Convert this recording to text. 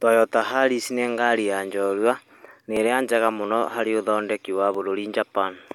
Toyota Yaris nĩ ngari ya njorũa, nĩ ĩrĩa njega mũno harĩ ũthondeki wa bũrũri Japan.